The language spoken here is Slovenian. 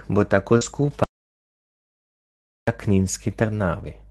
bo tako skupaj na kninski trdnjavi.